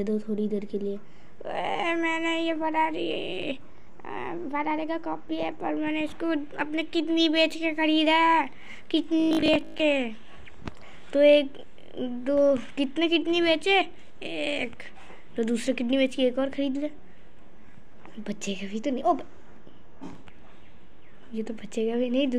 दो थोड़ी देर के लिए मैंने ये फरारी फरारी का कॉपी है पर मैंने इसको अपने कितनी बेच के ख़रीदा है कितनी बेच के तो एक दो कितने कितनी बेचे एक तो दूसरे कितनी बेच के एक और ख़रीद ले बचेगा भी तो नहीं ओ ये तो बचेगा भी नहीं